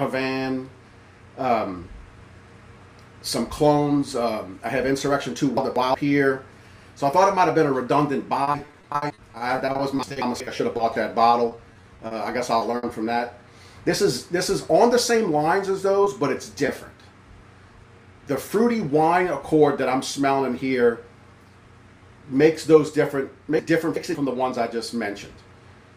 Havane, um, some clones. Um, I have Insurrection 2 Wild up here. So I thought it might have been a redundant buy. that was my mistake. I should have bought that bottle. Uh, I guess I'll learn from that. This is this is on the same lines as those, but it's different. The fruity wine accord that I'm smelling here makes those different makes it different from the ones I just mentioned.